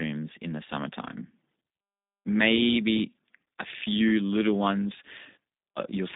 mushrooms in the summertime. Maybe a few little ones. Uh, you'll